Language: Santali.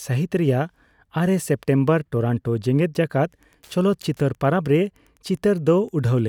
ᱥᱟᱹᱦᱤᱛ ᱨᱮᱭᱟᱜ ᱟᱨᱮ ᱥᱮᱯᱴᱮᱢᱵᱚᱨ ᱴᱚᱨᱚᱱᱴᱳ ᱡᱮᱜᱮᱫ ᱡᱟᱠᱟᱛ ᱪᱚᱞᱚᱠᱪᱤᱛᱟᱹᱨ ᱯᱚᱨᱚᱵ ᱨᱮ ᱪᱤᱛᱟᱹᱨ ᱫᱚ ᱩᱰᱟᱹᱣ